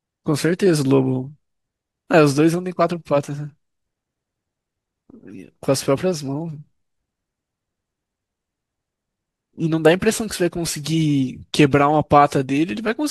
Com certeza, o lobo. É, os dois andam em quatro patas, né? Com as próprias mãos. E não dá a impressão que você vai conseguir quebrar uma pata dele, ele vai conseguir